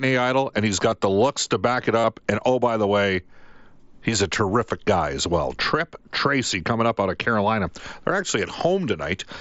idol, and he's got the looks to back it up. And oh, by the way, he's a terrific guy as well. Tripp Tracy coming up out of Carolina. They're actually at home tonight.